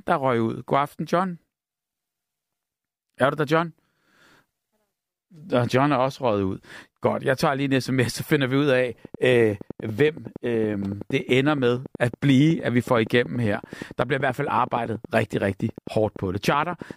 der røg ud. God aften, John. Er du der, John? Og John er også røget ud. Godt, jeg tager lige en sms, så finder vi ud af, øh, hvem øh, det ender med at blive, at vi får igennem her. Der bliver i hvert fald arbejdet rigtig, rigtig hårdt på det. Charter,